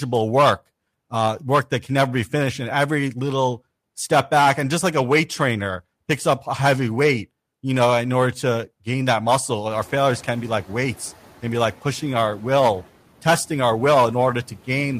work, uh, work that can never be finished, and every little step back, and just like a weight trainer picks up a heavy weight, you know, in order to gain that muscle. Our failures can be like weights, can be like pushing our will, testing our will in order to gain